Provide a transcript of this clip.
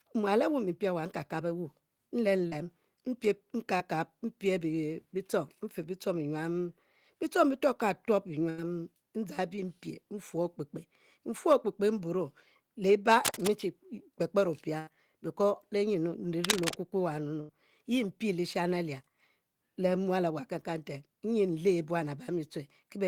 Mual awu mi mpipie awu kankang befuor nlem lem, nkab kab, mpie bitchong, mpie bitchong binyuam bitchong bituob ka tuob nyuam ndzang be mpie mfuo akpekpe, mfuo akpekpe, mgbe mburo, liba mmiche kper kper ofis because lenyinu nriri le okukue wanu nu, yi mpie lishani nyi le mual awab kankan nten, yi nle buan abami tue ki be